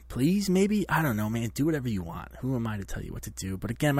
please maybe I don't know, man. Do whatever you want. Who am I to tell you what to do? But again, my